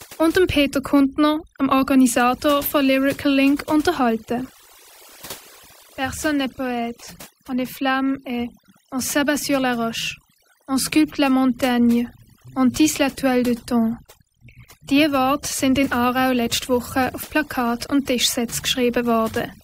und dem Peter Kundner, dem Organisator von Lyrical Link, unterhalten. Personne n'est poète. On est flamme et on s'abat sur la roche. On sculpte la montagne. On tisse la toile de ton. Diese Worte sind in Aarau letzte Woche auf Plakat und Tischsets geschrieben worden.